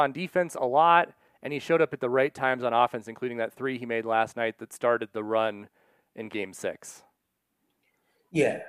on defense a lot, and he showed up at the right times on offense, including that three he made last night that started the run in Game Six. Yeah,